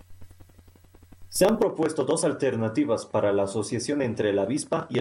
Se han propuesto dos alternativas para la asociación entre la avispa y el